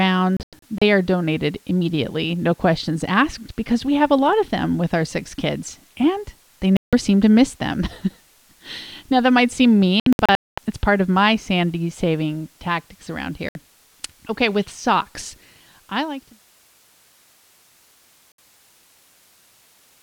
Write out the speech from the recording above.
around, they are donated immediately, no questions asked, because we have a lot of them with our six kids, and they never seem to miss them. now, that might seem mean, but it's part of my sanity saving tactics around here. Okay, with socks. I like to buy all the girls white socks and all the boys black socks and